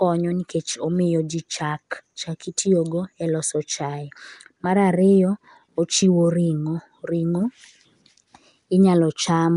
okonyo nikech omiyo ji chak, chak itiyo go e loso chae, mar ariyo ochiwo ringo, ringo inyalo cham